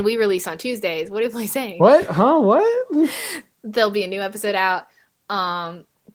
we release on Tuesdays. What am I saying? What? Huh? What? there'll be a new episode out. Um